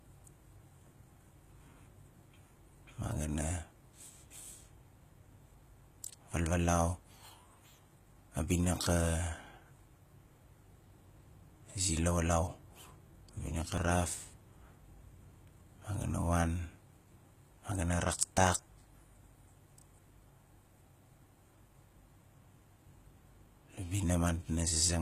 ma ga na valvalau a bina ka zi lawalau a bina ka raf ma ga na wan ma ga na raktak la bina madina zazangas